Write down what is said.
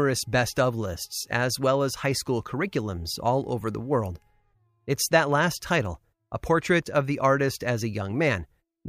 best of lists, as well as high school curriculums all over the world. It's that last title, A Portrait of the Artist as a Young Man,